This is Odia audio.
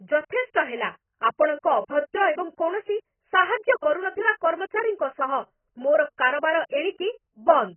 ଯଥେଷ୍ଟ ହେଲା, ଆପଣଙ୍କ ଅଭଦ୍ର ଏବଂ କୌଣସି ସାହାଯ୍ୟ କରୁନଥିବା କର୍ମଚାରୀଙ୍କ ସହ ମୋର କାରବାର ଏଣିକି ବନ୍ଦ୍।